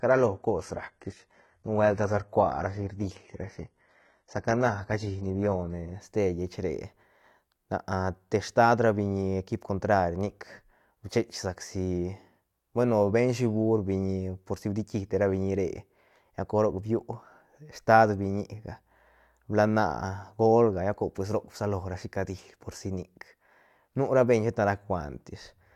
ra lo cos rac ish nubuelt ta sa rcuarashi rdilrashi saca na cashi ni bione ste lleich re te staad ra biñi equip contrari nic bisech sac si bueno beiñ shi bur biñi por si bdiqui te ra biñi re lla cor roc biu staad biñiga blana gölga lla gal cor roc bsalorashi ca diíl por si nic nu ra beñ sheta rac guant ish